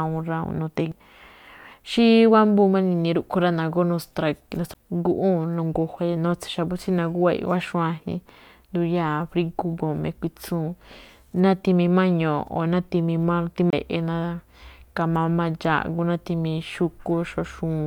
rawuun rawuun nu̱te̱ge̱e̱. Xí wámbúu̱n máꞌ nini̱i̱ rúꞌkhue̱n rá. Nagóo̱ nu̱stre̱ge̱e̱ guꞌwúu̱n nu̱ngu̱jue̱e̱ ne̱, nutse̱ xa̱bo̱ tsí naguwá iꞌwá xuajen. Nduyáa̱ frígú go̱me̱ kuitsúun, ná timii máꞌ ño̱ꞌo̱n, ná timii máꞌ, tima re̱ꞌe̱, naa ka̱ma̱a̱ máꞌ dxáꞌgú, ná timii máꞌ xu̱kú, xóo xu̱wán